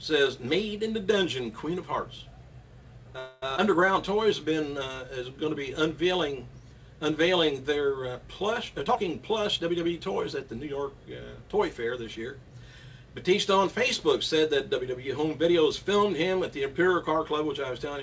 Says "Made in the Dungeon, Queen of Hearts." Uh, Underground Toys have been uh, is going to be unveiling unveiling their uh, plush uh, talking plush WWE toys at the New York uh, Toy Fair this year. Batista on Facebook said that WWE Home Videos filmed him at the Imperial Car Club, which I was telling